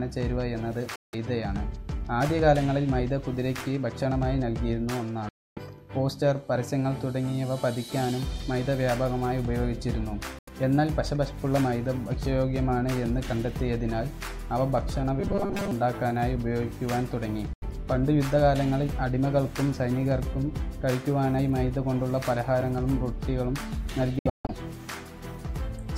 ചേരുവ എന്നത് മൈദയാണ് ആദ്യകാലങ്ങളിൽ മൈദ കുതിരയ്ക്ക് ഭക്ഷണമായി നൽകിയിരുന്ന ഒന്നാണ് പോസ്റ്റർ പരസ്യങ്ങൾ തുടങ്ങിയവ പതിക്കാനും മൈദ വ്യാപകമായി ഉപയോഗിച്ചിരുന്നു എന്നാൽ പശപശപ്പുള്ള മൈദ ഭക്ഷ്യയോഗ്യമാണ് എന്ന് കണ്ടെത്തിയതിനാൽ അവ ഭക്ഷണ വിഭവങ്ങൾ ഉണ്ടാക്കാനായി ഉപയോഗിക്കുവാൻ തുടങ്ങി പണ്ട് യുദ്ധകാലങ്ങളിൽ അടിമകൾക്കും സൈനികർക്കും കഴിക്കുവാനായി മൈദ കൊണ്ടുള്ള പലഹാരങ്ങളും റൊട്ടികളും നൽകി വന്നു